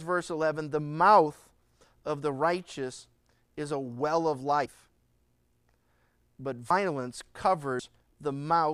verse 11, the mouth of the righteous is a well of life, but violence covers the mouth